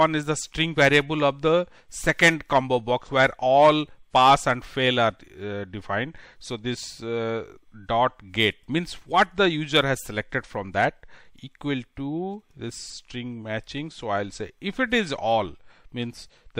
1 is the string variable of the second combo box where all pass and fail are uh, defined. So this uh, dot get means what the user has selected from that equal to this string matching. So I'll say if it is all means there